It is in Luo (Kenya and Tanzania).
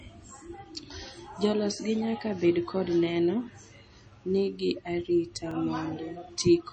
Jo losgi nyaka bed kod neno ni gi arita mondo tii